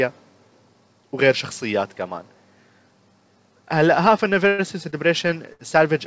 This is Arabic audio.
وغير شخصيات كمان هلا هاف انيفرسري سيلبريشن سالفج